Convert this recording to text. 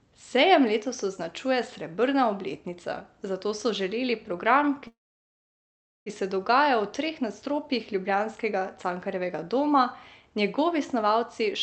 Sejem letos označuje srebrna obletnica, zato so želeli program, ki se dogaja v treh nadstropjih ljubljanskega Cankarjevega doma, njegovi snovalci